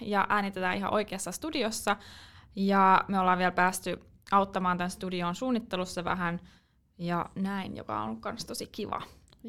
ja äänitetään ihan oikeassa studiossa. Ja me ollaan vielä päästy auttamaan tämän studion suunnittelussa vähän ja näin, joka on myös tosi kiva.